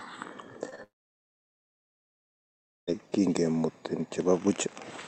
kingemutin chebo buch?